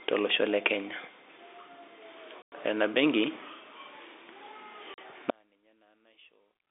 tolosho lekenya ninye naisho